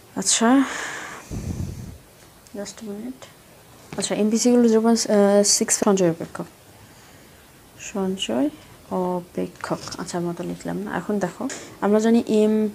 আচ্ছা just minute আচ্ছা M MPC equal to zero point six সঞ্চয় অপেক্ষক সঞ্চয় অপেক্ষক আচ্ছা মতো লিখলাম না এখন দেখো আমরা জানি এম